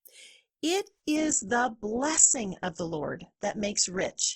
It is the blessing of the Lord that makes rich,